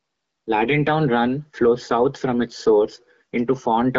Lardintown Run flows south from its source into Fawn